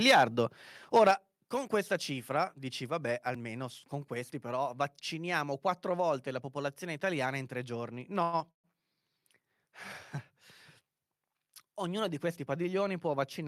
miliardo. Ora, con questa cifra dici, vabbè, almeno con questi però vacciniamo quattro volte la popolazione italiana in tre giorni. No, Ognuno di questi padiglioni può vaccinare